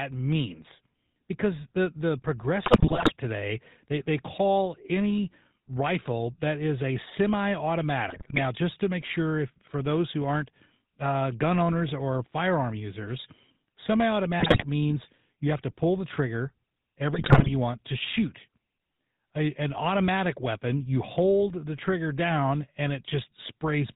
that means because the, the progressive left today, they, they call any rifle that is a semi automatic. Now, just to make sure, if for those who aren't uh, gun owners or firearm users, semi automatic means you have to pull the trigger every time you want to shoot a, an automatic weapon, you hold the trigger down and it just sprays